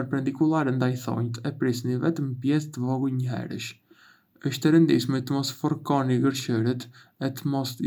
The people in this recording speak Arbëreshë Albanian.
perpendikulare ndaj thoit e prisni vetëm një pjesë të vogël njëherësh. Është e rëndësishme të mos forconi gërshërët e të mos